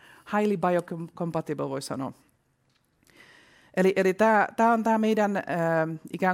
highly biocompatible, voi sanoa. Eli, eli tämä on tämä meidän ikään